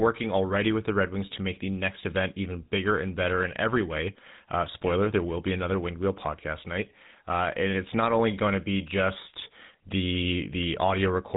working already with the Red Wings to make the next event even bigger and better in every way. Uh, spoiler, there will be another Winged Wheel podcast night. Uh, and it's not only going to be just the the audio recording